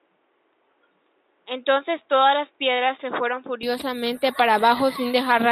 Entonces todas las piedras se fueron furiosamente para abajo sin dejar